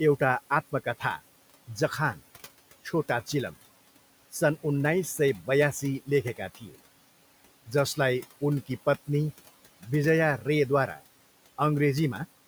एउटा आत्मकथा, जखान, छोटा चिलम, सन् उन्नाइस सय बयासी लेखेका थिए, जसलाई उनकी पत्नी विजया रेद्वारा अङ्ग्रेजीमा